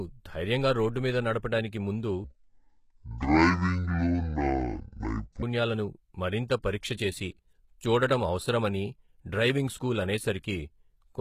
ధైర్యంగా రోడ్డు మీద నడపడానికి ముందు డ్రైవింగ్లో నా నైపుణ్యాలను మరింత పరీక్షచేసి చూడడం అవసరమని డ్రైవింగ్ స్కూల్ అనేసరికి